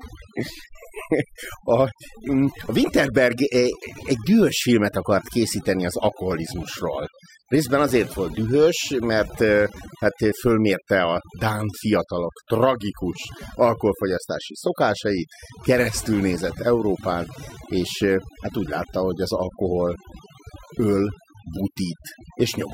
a, mm, a Winterberg eh, egy dühös filmet akart készíteni az alkoholizmusról. Részben azért volt dühös, mert eh, hát eh, fölmérte a Dán fiatalok tragikus alkoholfogyasztási szokásait, keresztül nézett Európán, és hát úgy látta, hogy az alkohol öl, butít és